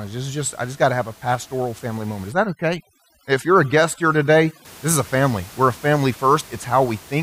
This is just, I just got to have a pastoral family moment. Is that okay? If you're a guest here today, this is a family. We're a family first. It's how we think,